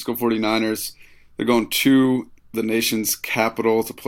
49ers. They're going to the nation's capital to